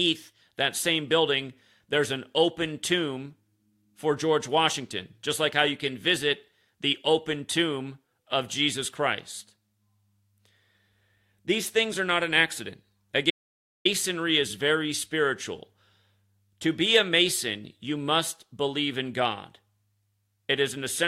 beneath that same building, there's an open tomb for George Washington, just like how you can visit the open tomb of Jesus Christ. These things are not an accident. Again, masonry is very spiritual. To be a mason, you must believe in God. It is an essential